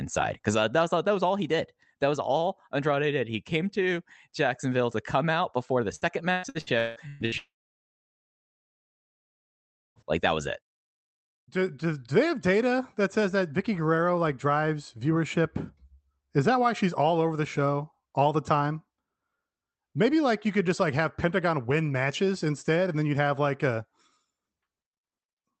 inside because uh, that was that was all he did. That was all Andrade did. He came to Jacksonville to come out before the second match of the show and to show Like that was it. Do, do, do they have data that says that Vickie Guerrero like drives viewership? Is that why she's all over the show all the time? Maybe like you could just like have Pentagon win matches instead, and then you'd have like a